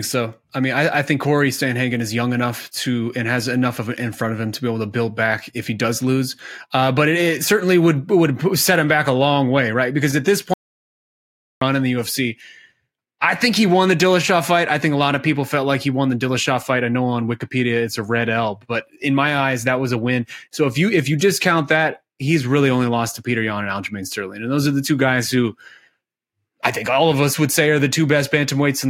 so. I mean, I, I think Cory Sandhagen is young enough to and has enough of it in front of him to be able to build back if he does lose. Uh, but it, it, certainly would would set him back a long way, right? Because at this point, run in the UFC, I think he won the Dillashaw fight. I think a lot of people felt like he won the Dillashaw fight. I know on Wikipedia it's a red L, but in my eyes that was a win. So if you if you discount that, he's really only lost to Petr Yan and Aljamain Sterling, and those are the two guys who I think all of us would say are the two best bantamweights in